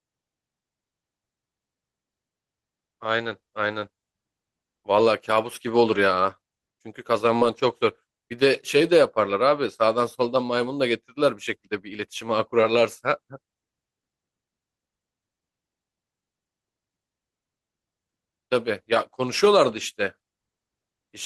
Aynen, aynen. Vallahi kabus gibi olur ya. Çünkü kazanman çok zor. Bir de şey de yaparlar abi. Sağdan soldan maymunu da getirdiler bir şekilde bir iletişime ağı kurarlarsa. Tabii ya konuşuyorlardı işte.